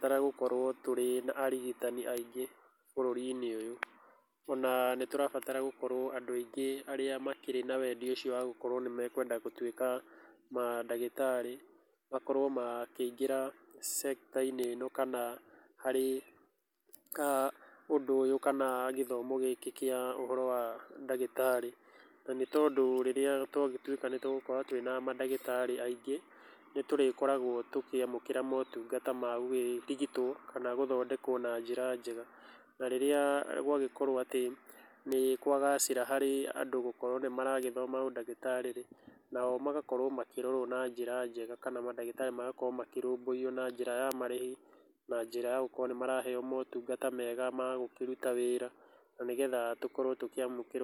gũkorwo tũrĩ na arigitani aingĩ bũrũri-inĩ ũyũ, ona nĩ tũrabatara gũkorwo andũ aingĩ arĩa makĩrĩ na wendi ũcio wa gũkorwo nĩmekwenda gũtuĩka mandagĩtarĩ, makorwo makĩingĩra sekita-inĩ ĩno kana harĩ aah ũndũ ũyũ kana gĩthomo gĩkĩ kĩa ũhoro wa ndagĩtarĩ, na nĩ tondũ rĩrĩa twagĩtuĩka nĩ tũgũkorwo twĩ na mandagĩtarĩ aingĩ, nĩ tũrĩkoragwo tũkĩamũkĩra motungata ma gũkĩrigitwo kana gũthondekwo na njĩra njega, na rĩrĩa gwagĩkorwo atĩ nĩ kwagacĩra harĩ andũ gũkorwo nĩ maragĩthoma ũndagĩtarĩ rĩ, nao magakorwo makĩrorwo na njĩra njega, kana mandagĩtarĩ magakorwo makĩrũmbũiyo na njĩra ya marĩhi na njĩra ya gũkorwo nĩ maraheo motungata mega magũkĩruta wĩra, na nĩgetha tũkorwo tũkĩamũkĩra